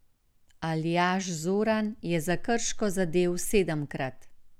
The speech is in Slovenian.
Aljaž Zoran je za Krško zadel sedemkrat.